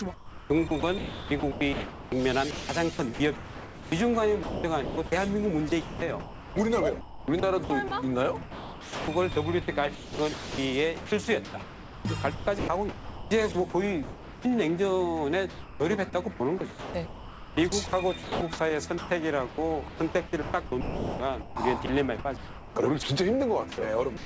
중국은 미국이 직면한 가장 큰 위협이다. 미중 간의 문제가 아니고 대한민국 문제이기도 해요. 우리나라요? 우리나라도 설마? 있나요? 중국을 WTO 가입시킨 건 우리의 실수였다. 갈 때까지 가고 있는 거예요. 이제 뭐 거의 신냉전에 돌입했다고 보는 거죠. 네. 미국하고 중국 사이의 선택이라고 선택지를 딱 놓는 순간 이게 아. 딜레마에 빠져요. 그럼 진짜 힘든 것 같아요. 네, 어렵다.